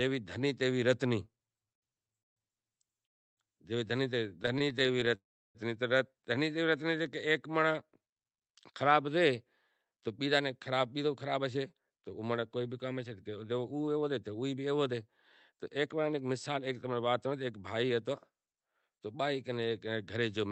خراب ہوسے تو ایک مثال ہنبڑانڑاں کہ ہیک بھائی ہتو بھائی کنیں گھرے گیو